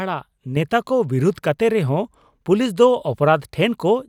ᱱᱮᱛᱟ ᱠᱚ ᱵᱤᱨᱩᱫ ᱠᱟᱛᱮ ᱨᱮᱦᱚᱸ ᱯᱩᱞᱤᱥ ᱫᱚ ᱚᱯᱨᱟᱫᱷ ᱴᱷᱮᱱ ᱠᱚ